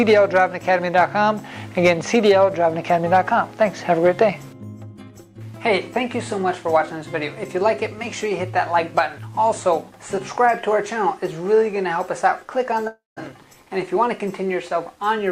cdldrivingacademy.com. Again, cdldrivingacademy.com. Thanks. Have a great day. Hey, thank you so much for watching this video. If you like it, make sure you hit that like button. Also, subscribe to our channel. It's really going to help us out. Click on button. And if you want to continue yourself on your